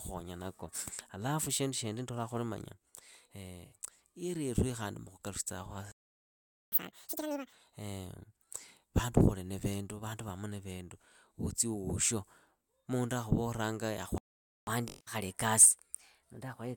khukhonya nako. Alafu shindu shindi ndolaa khuli ihili yeruiyi khandi mukhukalukitsakhu hasi sana. Shichira niva vandu khuli na vindu uutsi wa woosho, mundu akhuvolanga akhuhandikaa khali ikasi, mundu akhuhe